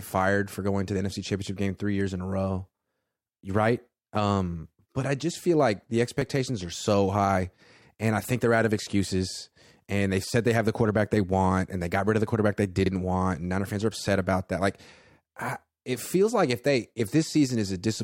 fired for going to the NFC Championship game three years in a row. You right? Um, but I just feel like the expectations are so high, and I think they're out of excuses. And they said they have the quarterback they want, and they got rid of the quarterback they didn't want, and Niner fans are upset about that. Like, I, it feels like if they if this season is a